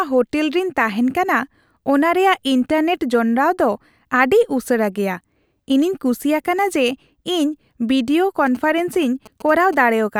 hotel ᱨᱤᱧ ᱛᱟᱦᱮᱱ ᱠᱟᱱᱟ ᱚᱱᱟ ᱨᱮᱭᱟᱜ ᱤᱱᱴᱟᱨᱱᱮᱴ ᱡᱚᱱᱚᱲᱟᱣ ᱫᱚ ᱟᱹᱰᱤ ᱩᱥᱟᱹᱨᱟ ᱜᱮᱭᱟ ᱾ᱤᱧᱤᱧ ᱠᱩᱥᱤ ᱟᱠᱟᱱᱟ ᱡᱮ ᱤᱧ ᱵᱷᱤᱰᱤᱭᱳ ᱠᱚᱱᱯᱷᱟᱨᱮᱱᱥᱤᱧ ᱠᱚᱨᱟᱣ ᱫᱟᱲᱮ